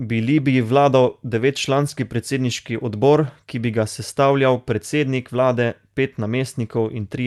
bi Libiji vladal devetčlanski predsedniški odbor, ki bi ga sestavljal predsednik vlade, pet namestnikov in